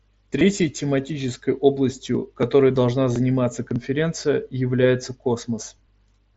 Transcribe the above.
Третьей тематической областью, которой должна заниматься Конференция, является космос.